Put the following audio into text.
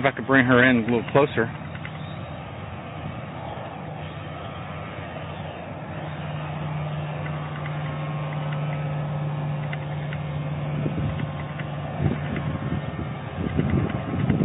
if I can bring her in a little closer.